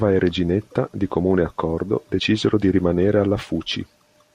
e Reginetta, di comune accordo, decisero di rimanere alla Fuci.